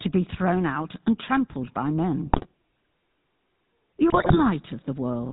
to be thrown out and trampled by men. You are the light of the world.